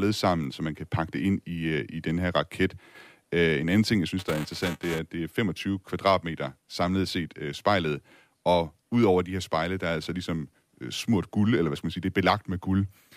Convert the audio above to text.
sammen, så man kan pakke det ind i, øh, i den her raket. Øh, en anden ting, jeg synes, der er interessant, det er, at det er 25 kvadratmeter samlet set øh, spejlet, og udover de her spejle, der er altså ligesom øh, smurt guld, eller hvad skal man sige, det er belagt med guld,